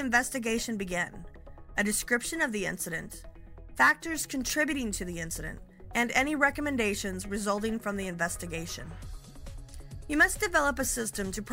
investigation began, a description of the incident, factors contributing to the incident, and any recommendations resulting from the investigation. You must develop a system to